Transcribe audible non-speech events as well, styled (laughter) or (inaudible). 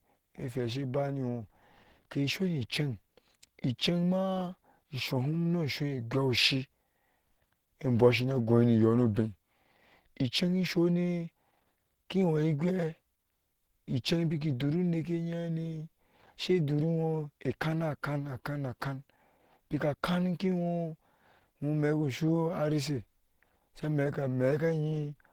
ehweei she bai nawo kesoni cain icain ma, isohom no sua gwe oshi embɔ shina goi niyo nobe̱e ican isonee kihoin igwaa ican enyehanee shi durinwo ekana kan (unintelligible) arishe sha mekkamekka anyie